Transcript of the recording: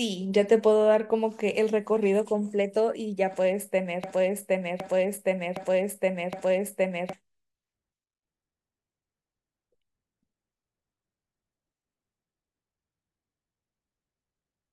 sí, ya te puedo dar como que el recorrido completo y ya puedes tener